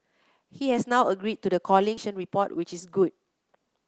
he has now agreed to the calling probation report which is good